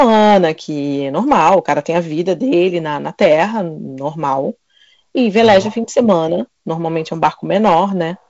semana, que é normal, o cara tem a vida dele na, na terra, normal, e veleja fim de semana, normalmente é um barco menor, né?